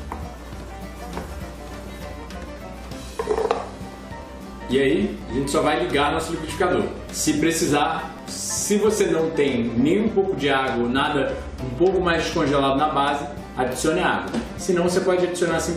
E aí, a gente só vai ligar nosso liquidificador. Se precisar, se você não tem nem um pouco de água ou nada um pouco mais descongelado na base, adicione água. Se não, você pode adicionar